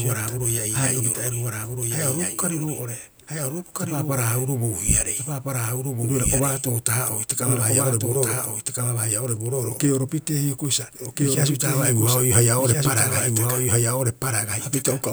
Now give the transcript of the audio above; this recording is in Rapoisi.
bisioea pita a hare'opita ebu- haraaboroo ii'aa ii ai'orori. Haia oru roira bokari roo'ore, ta paapara- haahuuroo bouhiarei, obaato taha'aoo hitaka haia oo'ore bororo'o, o kero pitee hioko'i sa biki'asipita babaa ebu- aa'ohe haia oo'ore paraga hitaka.